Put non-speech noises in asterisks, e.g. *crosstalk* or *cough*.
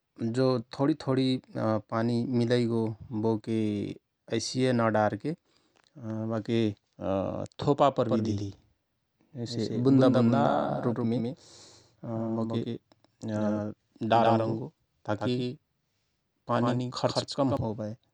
जो थोणी थोणी *hesitation* पानी मिलैगो बोके ऐसिय ना डारके *hesitation* बाके *hesitation* थोपा प्रविधि ऐसे बुन्दा बुन्दा रुपमे *hesitation* बके *hesitation* डारङगो । ताकि पानी खर्च कम होवय